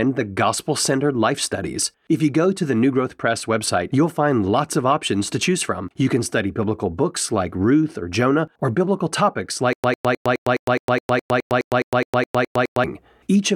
the Gospel Centered Life Studies? If you go to the New Growth Press website, you'll find lots of options to choose from. You can study biblical books like Ruth or Jonah, or biblical topics like Each of